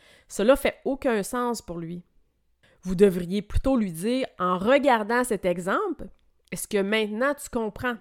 Cela fait aucun sens pour lui. Vous devriez plutôt lui dire En regardant cet exemple, est-ce que maintenant tu comprends